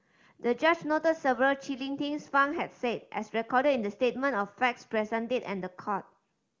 the judge noted several chilling things Fang had said as recorded in the statement of facts presented in the court